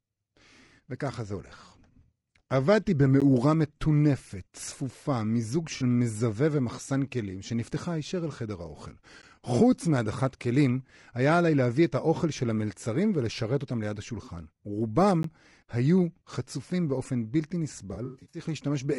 וככה זה הולך. עבדתי במאורה מטונפת, צפופה, מזוג של מזווה ומחסן כלים, שנפתחה הישר אל חדר האוכל. חוץ מהדחת כלים, היה עליי להביא את האוכל של המלצרים ולשרת אותם ליד השולחן. רובם היו חצופים באופן בלתי נסבל, והייתי צריך להשתמש